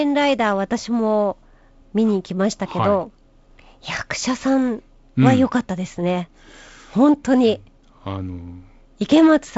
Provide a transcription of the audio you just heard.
ライダー」私も見に行きましたけど、はい、役者さんは良かったですね、うん、本当にあの池松さ